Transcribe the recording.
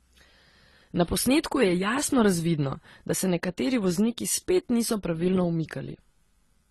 Na posnetku je jasno razvidno, da se nekateri vozniki spet niso pravilno umikali.